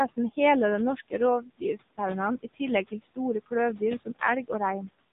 nesten hele den norske rovdyrfaunaen i tillegg til store kløvdyr som elg og rein.